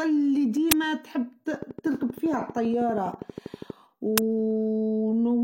تولي ديما تحب تركب فيها الطيارة وتوليك